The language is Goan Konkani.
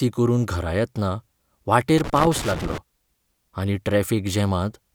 करून घरा येतना वाटेर पावस लागलो, आनी ट्रॅफीक जॅमांत